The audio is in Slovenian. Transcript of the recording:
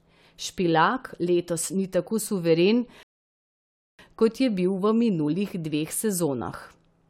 Špilak letos ni tako suveren, kot je bil v minulih dveh sezonah.